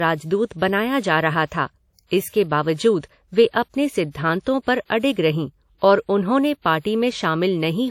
राजदूत बनाया जा रहा था, इसके बावजूद वे अपने सिद्धांतों पर अडिग रहीं और उन्होंने पार्टी में शामिल नहीं